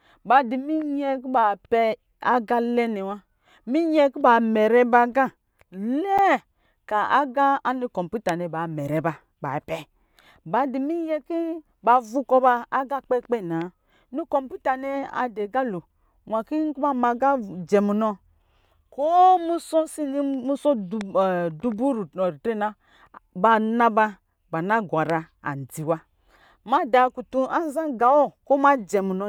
Ba di minyɛ ki ba pɛ aga lɛ nɛ wa, minyɛ ki ba mɛrɛ ba ga lɛɛ, ka aga anɔ cɔm puta nɛ ba mɛrɛ ba ba pɛ, ba di minyɛ ki ba vukɔ ba aga kpɛ kpɛ naa nɔ cɔmputa nɛɛ adi agalo nwaki nciba ma gajɛ munɔ, ko musɔ sini musɔ dufu ritre na, ba na ba ba na gwara ban dziwa, ma kutun anza ga wɔ kɔɔ majɛ munɔ